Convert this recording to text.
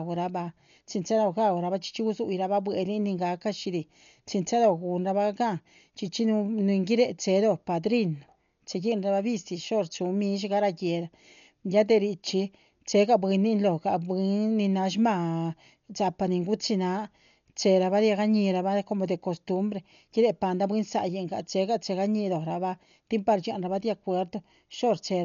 gaúrah bah chin chalóho. gaú ra bah chxí chxí gudzuyi rahbah buehlin nin gah cah shírin chin chalóho guhunra bah gahn chxí chxí núhu nin guiréh chéhe lóho padrinuh chéhe guinrah bah visi. shór chúhu midshí garah guéhla ya de richxí chéhegah bwínin lóhgah bwín nin náha shmáha dxápaa nin guchináha chéherabah riaga ñíhirabah como de costumbre. guiréh paldah bwín záayin gah che´gah chegañih lóhora bah tin par dxianra bah de acuerdo shór